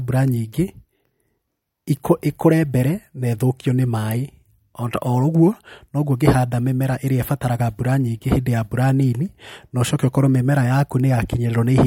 mbura nyingĩ, ĩkũ ĩkũre mbere na ĩthũkio nĩ maĩ. Ota oũguo noguo ũngĩhanda mĩmera ĩrĩa ĩbataraga mbura nyĩngĩ hĩndĩ ya mbura nini, na ũcoke ũkorwo mĩmera yaku nĩ yakinyĩrĩrwo nĩ